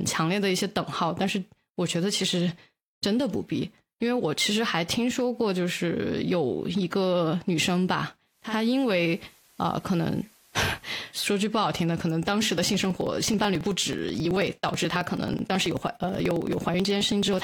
强烈的一些等号。但是我觉得其实真的不必，因为我其实还听说过，就是有一个女生吧，她因为啊，可能。说句不好听的，可能当时的性生活性伴侣不止一位，导致他可能当时有怀呃有有怀孕这件事情之后，